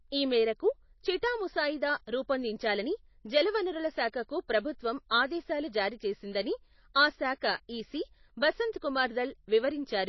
ఈ మేరకు చిఠాముసాయిదా రూపొందించాలని, జలవనరులశాఖకు ప్రభుత్వం, ఆదేశాలు జారీ చేసిందని, ఆ శాఖ ఇసి బసంతకుమార్ ధళ్, వివరించారు.